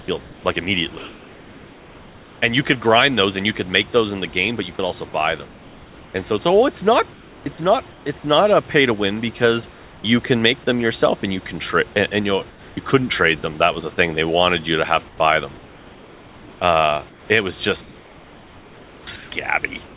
like immediately. And you could grind those and you could make those in the game, but you could also buy them. And so so oh, it's not it's not it's not a pay to win because you can make them yourself and you can trade and, and you you couldn't trade them. That was the thing. They wanted you to have to buy them. Uh it was just scabby